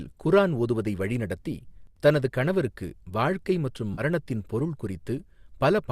குர்ஆன் ஓதுவதை வழிநடத்தி, தனது கணவருக்கு வாழ்க்கை மற்றும் மரணத்தின் பொருள் குறித்து பல